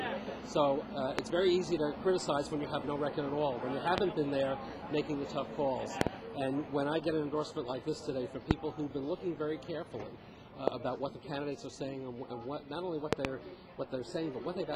So uh, it's very easy to criticize when you have no record at all, when you haven't been there making the tough calls. And when I get an endorsement like this today from people who've been looking very carefully uh, about what the candidates are saying and, and what, not only what they're, what they're saying, but what they've